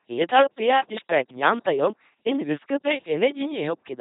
ᱞᱮᱛᱟᱲ ᱯᱮᱭᱟ ᱥᱴᱨᱟᱭᱤᱠ ᱧᱟᱢ ᱛᱟᱭᱚᱢ ᱤᱧ ᱨᱟᱹᱥᱠᱟᱹ ᱛᱮ ᱮᱱᱮᱡ ᱤᱧ ᱮᱦᱚᱵ ᱠᱮᱫᱟ